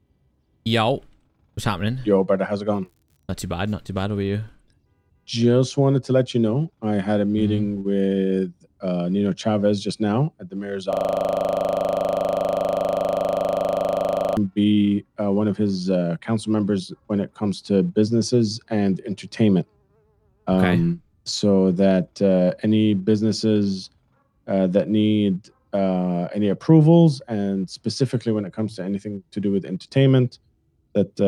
Yo, what's happening? Yo, brother, how's it going? Not too bad, not too bad. How are you? Just wanted to let you know I had a mm-hmm. meeting mm-hmm. with uh, Nino Chavez just now at the mayor's can be uh, one of his uh, council members when it comes to businesses and entertainment. Um, okay. So that uh, any businesses uh, that need uh, any approvals, and specifically when it comes to anything to do with entertainment, that